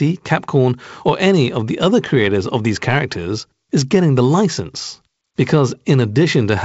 Capcom, or any of the other creators of these characters, is getting the license. Because in addition to